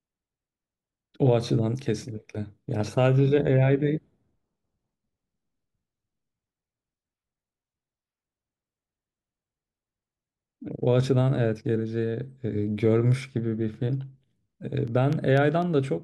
O açıdan kesinlikle. Yani sadece A I değil O açıdan evet geleceği e, görmüş gibi bir film. E, ben AI'dan da çok